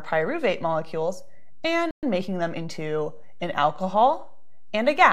pyruvate molecules and making them into an alcohol and a